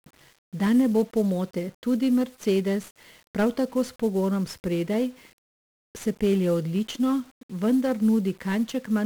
Da ne bo pomote, tudi mercedes, prav tako s pogonom spredaj, se pelje odlično, vendar nudi kanček